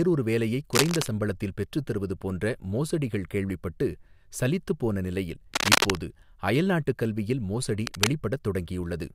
வேறொரு வேலையை குறைந்த சம்பளத்தில் பெற்றுத்தருவது போன்ற மோசடிகள் கேள்விப்பட்டு சலித்துப்போன நிலையில் இப்போது அயல்நாட்டுக் கல்வியில் மோசடி வெளிப்படத் தொடங்கியுள்ளது.